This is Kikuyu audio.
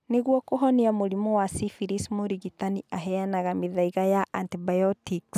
Nĩguo kuhonia mũrimũ wa syphilis mũrigitani aheanaga mĩthaiga ya antibiotics